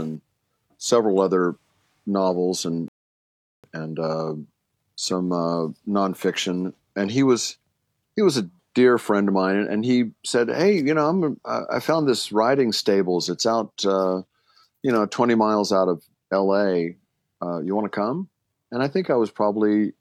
and several other novels and and uh, some uh, nonfiction. And he was he was a dear friend of mine, and he said, "Hey, you know, I'm a, i am I found this riding stables. It's out, uh, you know, 20 miles out of L.A. Uh, you want to come?" And I think I was probably